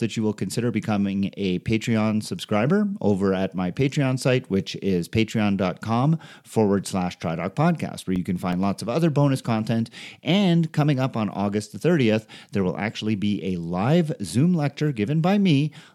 that you will consider becoming a Patreon subscriber over at my Patreon site, which is patreon.com forward slash TriDoc Podcast, where you can find lots of other bonus content. And coming up on August the 30th, there will actually be a live Zoom lecture given by me